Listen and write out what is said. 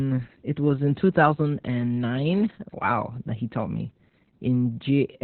it was in 2009. Wow, that he taught me in JS